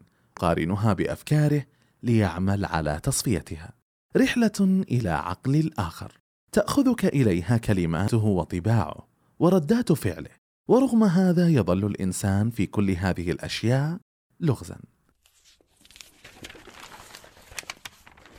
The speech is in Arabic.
ويقارنها بافكاره ليعمل على تصفيتها رحله الى عقل الاخر تاخذك اليها كلماته وطباعه وردات فعله ورغم هذا يظل الانسان في كل هذه الاشياء لغزا